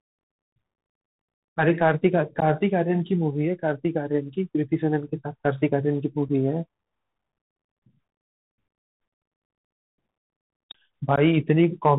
अरे कार्तिक कार्तिक आर्यन की मूवी है कार्तिक आर्यन की कृति सेनन के साथ कार्तिक आर्यन की मूवी है भाई इतनी